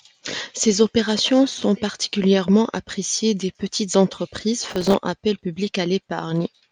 Ces opérations sont particulièrement appréciées des petites entreprises faisant appel public à l'épargne.